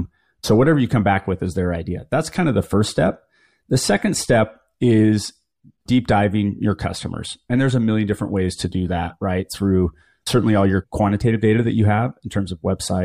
so whatever you come back with is their idea that's kind of the first step the second step is deep diving your customers and there's a million different ways to do that right through certainly all your quantitative data that you have in terms of websites